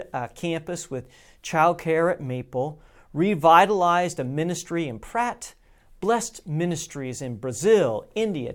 a campus with childcare at Maple, revitalized a ministry in Pratt, blessed ministries in Brazil, India,